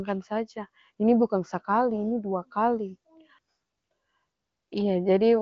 saja ini bukan sakali ini dua kali, iya jadi